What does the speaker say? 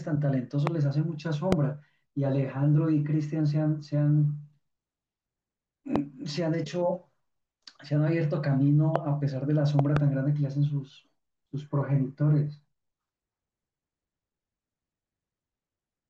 tan talentosos les hacen mucha sombra y Alejandro y Cristian se han, se han, mm, se han hecho, se han abierto camino a pesar de la sombra tan grande que le hacen sus, sus progenitores.